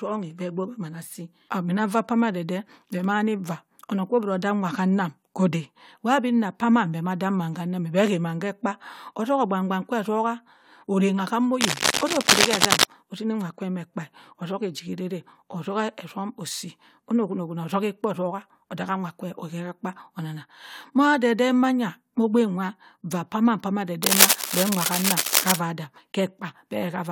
ba